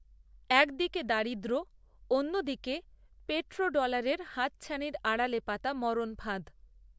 একদিকে দারিদ্রঅন্যদিকেপেট্রো ডলারের হাতছানির আড়ালে পাতা মরণফাঁদ